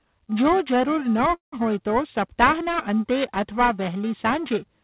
જો જરૂર ન હોય તો સપ્તાહના અંતે અથવા વહેલી સાંજે